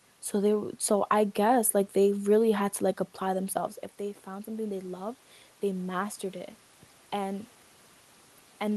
So they so I guess like they really had to like apply themselves. If they found something they loved, they mastered it. And and